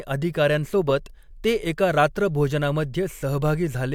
अधिकाऱ्यांसोबत ते एका रात्रभोजनामध्ये सहभागी झाले